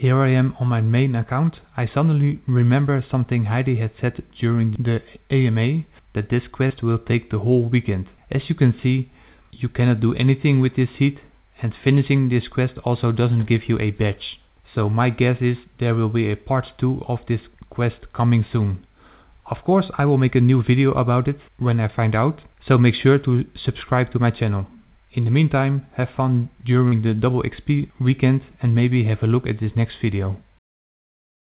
Here I am on my main account. I suddenly remember something Heidi had said during the AMA that this quest will take the whole weekend. As you can see, you cannot do anything with this heat and finishing this quest also doesn't give you a badge. So my guess is there will be a part 2 of this quest coming soon. Of course I will make a new video about it when I find out, so make sure to subscribe to my channel. In the meantime, have fun during the double XP weekend and maybe have a look at this next video.